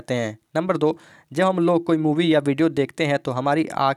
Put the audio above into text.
कहते हैं नंबर दो जब हम लोग कोई मूवी या वीडियो देखते हैं तो हमारी